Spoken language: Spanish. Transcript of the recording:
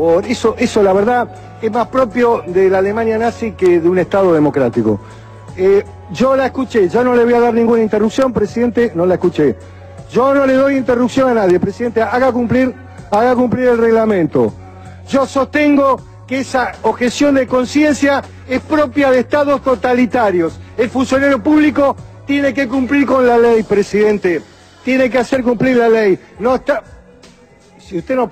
eso, eso la verdad es más propio de la Alemania nazi que de un Estado democrático. Eh, yo la escuché, ya no le voy a dar ninguna interrupción, presidente, no la escuché. Yo no le doy interrupción a nadie, presidente, haga cumplir, haga cumplir el reglamento. Yo sostengo que esa objeción de conciencia es propia de estados totalitarios. El funcionario público tiene que cumplir con la ley, presidente. Tiene que hacer cumplir la ley. No está si usted no